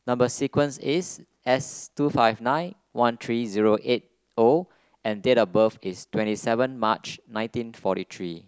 number sequence is S two five nine one three zero eight O and date of birth is twenty seven March nineteen forty three